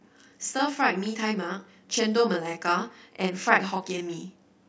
Stir Fried Mee Tai Mak Chendol Melaka and Fried Hokkien Mee